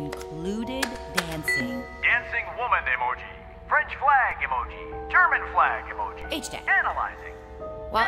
included dancing. Dancing woman emoji, French flag emoji, German flag emoji. H. Dad. Analyzing. While